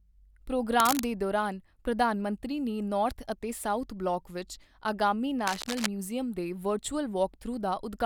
programme ਦੇ ਦੌਰਾਨ, ਪ੍ਰਧਾਨ ਮੰਤਰੀ ਨੇ ਨੌਰਥ ਅਤੇ ਸਾਊਥ ਬਲਾਕ ਵਿੱਚ ਆਗਾਮੀ ਨੈਸ਼ਨਲ ਮਿਊਜ਼ੀਅਮ ਦੇ ਵਰਚੁਅਲ ਵਾਕਥਰੂ ਦਾ